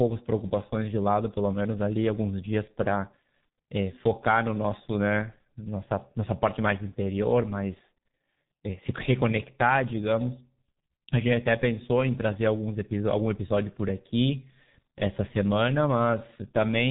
pouco as preocupações de lado, pelo menos ali alguns dias para é, focar no nosso, né, nossa, nossa parte mais interior, mais é, se reconectar, digamos. A gente até pensou em trazer alguns algum episódio por aqui essa semana, mas também